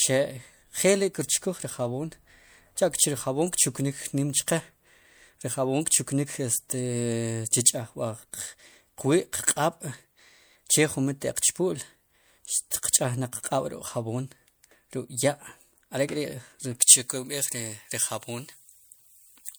njelri' kirchkuj ri jab'oom cha'chu ri jab'oom kchuknik nim chqe ri jab'oom kchunik este chu ch'ajb'al qwi' qq'aab' che ju mi tiq chpu'l xtiq ch'ajne qq'ab'ruk'jab'oom ruk' ya' are'kri' ki rchukumb'ej ri jab'oom.